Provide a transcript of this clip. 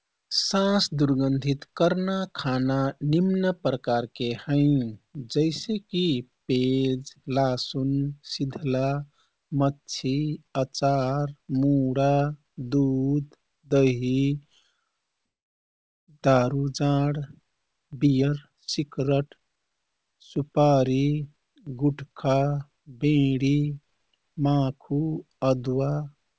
साँस दुरगन्धित कर्ना खाना निम्न प्रकारके हैँ। जैसेकि पेज, लासुन, सिधला, मच्छी, अचार, मुडा, दुध, दही, दारू, जाँड, बियर, सिकरट, सुपारी, गुटखा, बेँडी, माखु अदुवा